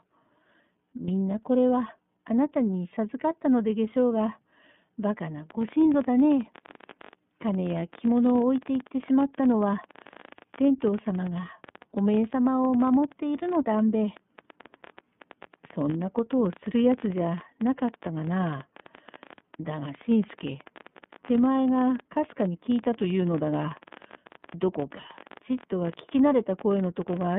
う。みんなこれはあなたに授かったのでげしょうがバカなご心臓だね。金や着物を置いていってしまったのは天道様がおめえ様を守っているのだんべ。そんなことをするやつじゃなかったがな。だがしんすけ、手前がかすかに聞いたというのだが、どこかちっとは聞き慣れた声のとこがあ